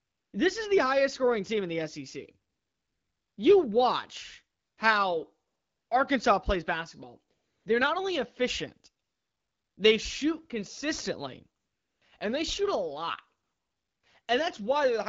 this is the highest scoring team in the SEC. You watch how Arkansas plays basketball. They're not only efficient, they shoot consistently, and they shoot a lot. And that's why they're the